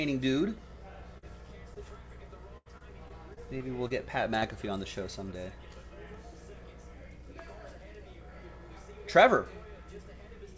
dude. Maybe we'll get Pat McAfee on the show someday. Trevor.